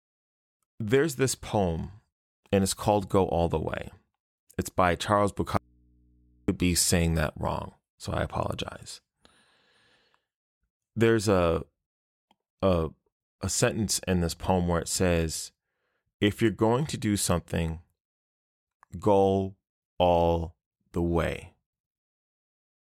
there's this poem and it's called Go All the Way. It's by Charles Bukowski, could be saying that wrong, so I apologize. There's a a a sentence in this poem where it says, if you're going to do something, go all the way.